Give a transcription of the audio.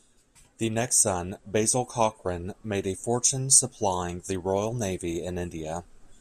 The next son, Basil Cochrane, made a fortune supplying the Royal Navy in India.